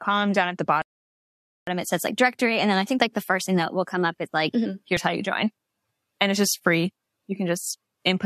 down at the bottom, it says like directory. And then I think like the first thing that will come up is like, mm-hmm. here's how you join. And it's just free. You can just input